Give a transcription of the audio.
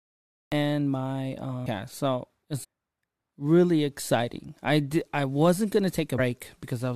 and my um podcast. So it's really exciting. I di- I wasn't gonna take a break because I was